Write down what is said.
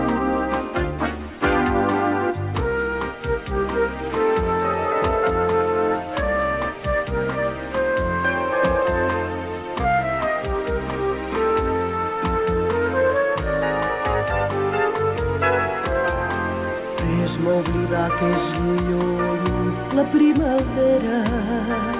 oblidar que és lluny la primavera.